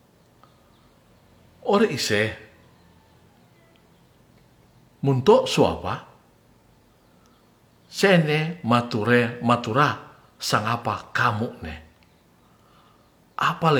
ore ise munto suapa sene matura sangapa kamu' ne